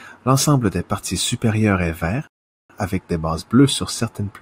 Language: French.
L'ensemble des parties supérieures est vert avec des bases bleues sur certaines